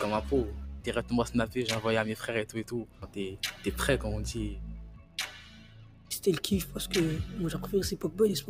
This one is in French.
comme un pro. Directement snappé, j'ai envoyé à mes frères et tout et tout. T'es prêt, comme on dit. C'était le kiff parce que moi j'ai préféré ces Pogba, il